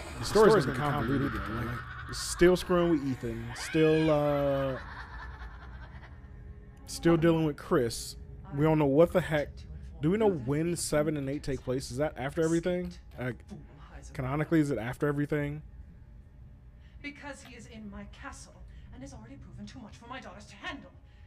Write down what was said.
The story's gonna be convoluted though. Like, still screwing with Ethan. Still uh, still dealing with Chris we don't know what the heck. Do we know when seven and eight take place? Is that after everything? Like, canonically, is it after everything? Because he is in my castle and has already proven too much for my daughters to handle.